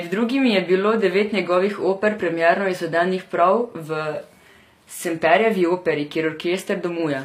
Med drugim je bilo devet njegovih oper premierno izvedenih prav v Semperjevi operi, kjer orkester domuje.